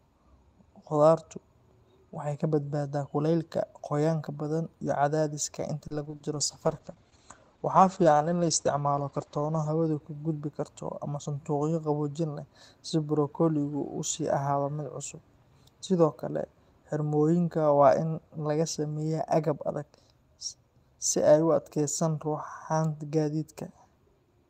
khudaartu waxay ka badbaadaa kulaylka, qoyaanka badan, iyo cadaadiska inta lagu jiro safarka. Waxaa fiican in la isticmaalo kartoono hawadu ka gudbi karto ama sanduuqyo qaboojin leh si brokoligu u sii ahaado mid cusub. Sidoo kale, xirmooyinka waa in laga sameeyaa agab adag si ay u adkeystaan ruxanka gaadiidka.